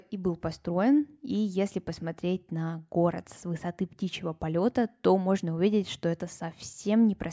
и был построен, и если посмотреть на город с высоты птичьего полета, то можно увидеть, что это совсем